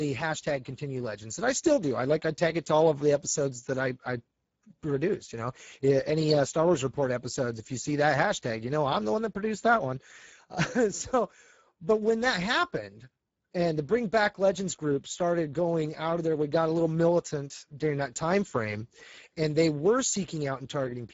the hashtag continue legends that I still do. I like, I tag it to all of the episodes that I, I produced. You know, any uh, Star Wars report episodes, if you see that hashtag, you know I'm the one that produced that one. Uh, so, but when that happened. And the Bring Back Legends group started going out of there. We got a little militant during that time frame, and they were seeking out and targeting